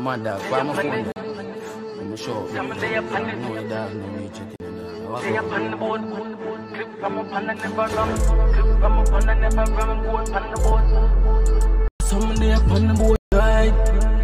man, dog, buy my phone. I'm sure. No, I dog, no, me checking it out. Stay up on the board. Clip from up on am never run. Clip from up on and never run. Board on the board. someday up on the boat ride.